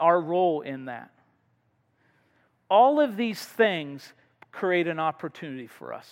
our role in that. All of these things create an opportunity for us.